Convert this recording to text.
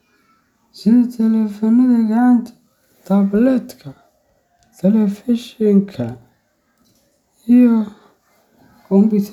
sida taleefannada gacanta, tabletka, telefishinka iyo kombiyuutarrada